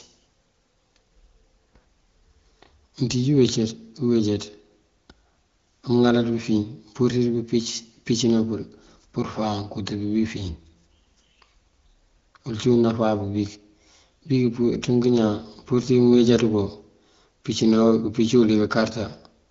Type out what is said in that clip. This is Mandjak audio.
Mënţíj uweenjaţ amëŋalaţ pëfin wul mëmpurir pëmpicëna pël pur fáan këwët píifin, wul cíwun náfá pëëbik. Pëëbik apurir kanţënk ñaan, mëpursir uweejaţ koo këmpic wul díka karëtá